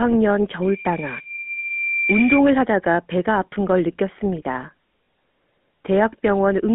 5학년 겨울 방학 운동을 하다가 배가 아픈 걸 느꼈습니다. 대학병원